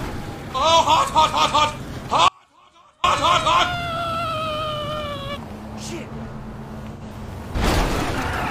hot, hot, hot, hot! Hot, hot, hot, hot! Shit!